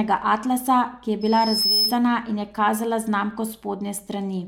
atlasa, ki je bila razvezana in je kazala znamko s spodnje strani.